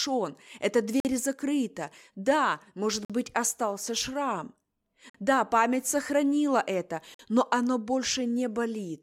решен, эта дверь закрыта. Да, может быть, остался шрам. Да, память сохранила это, но оно больше не болит.